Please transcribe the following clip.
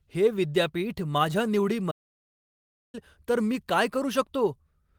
हे विद्यापीठ माझ्या निवडी तर मी काय करू शकतो?